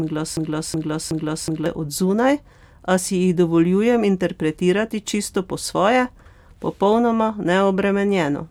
od zunaj, a si jih dovoljujem interpretirati čisto po svoje, popolnoma neobremenjeno.